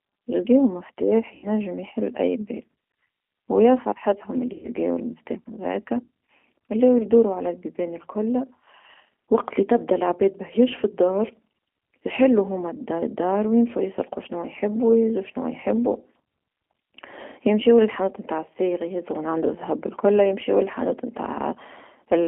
لقاو مفتاح ينجم يحل أي باب، ويا فرحتهم اللي لقاو المفتاح هذاكا خليو يدورو على البيبان الكل وقت اللي تبدا العباد ماهياش في الدار يحلو هوما الدار ويمشو يسرقو شنوا يحبو يهزو شنوا يحبو، يمشيو للحانوت متاع سايغي يهزو من عندو الذهب بالكل يمشيو للحانوت متاع